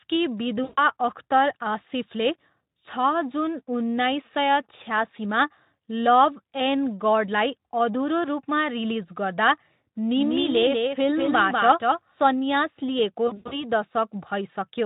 विधवा अख्तर आसिफले छ जुन उन्नाइस सय छयासीमा लभ एन्ड गडलाई अधुरो रूपमा रिलिज गर्दा निम्मीले फिल्मबाट सन्यास लिएको दुई दशक भइसक्यो।